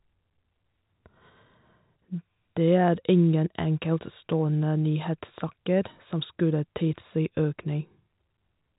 - Det er ingen enkeltstående nyhetssaker som skulle tilsi økning.